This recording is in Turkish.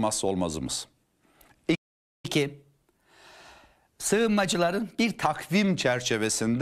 olmazsa olmazımız. İki, sığınmacıların bir takvim çerçevesinde